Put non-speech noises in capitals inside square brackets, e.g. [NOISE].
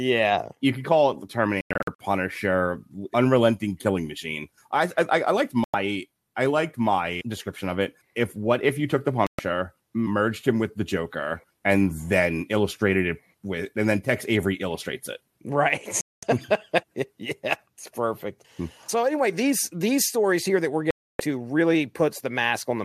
yeah, you could call it the Terminator, Punisher, unrelenting killing machine. I I, I liked my I liked my description of it. If what if you took the Punisher, merged him with the Joker, and then illustrated it with, and then Tex Avery illustrates it. Right. [LAUGHS] yeah, it's perfect. Hmm. So anyway, these these stories here that we're getting into really puts the mask on the